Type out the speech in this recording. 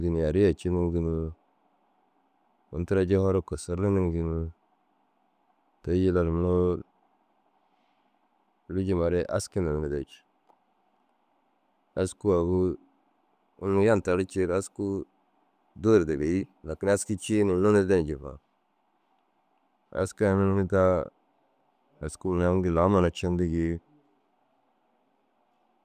ni arii aci niigi ni mura ru ini tira jufaroo kisir niigi ni. Tee- u jilla ŋiroo kûlujimare « aski ninirde » yi. Askuu agu unnu yan tardi ciiru askuu dudurde bêi lakin aski cii ni ninirde ni jufar. Aski ai ninirdaa askuu mere aŋ gii lau suma na cendigii «